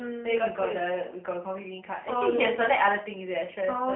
then we got the we got the coffee-bean card actually you can select other things there I should have